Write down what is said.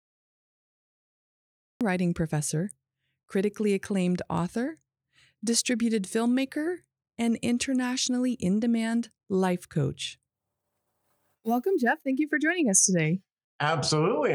producer, songwriting professor, critically acclaimed author, distributed filmmaker, and internationally in demand life coach. Welcome, Jeff. Thank you for joining us today. Absolutely.